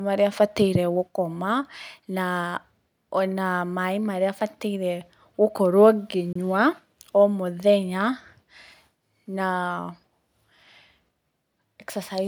maria bataire gũkoma na ona maaĩ marĩa bataire gũkorwo ngĩnyua o mũthenya na